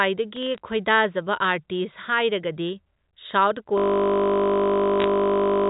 ꯈ꯭ꯋꯥꯏꯗꯒꯤ ꯈꯣꯏꯗꯥꯖꯕ ꯑꯥꯔꯇꯤꯁ ꯍꯥꯏꯔꯒꯗꯤ ꯁꯥꯎꯠ